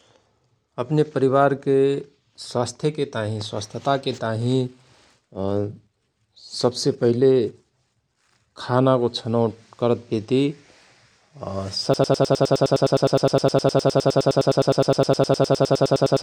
अपने परिवारके स्वास्थ्यके ताहिं स्वस्थताके ताहिं सवसे पहिले खानाको छनोट करतपेती अँ सकभर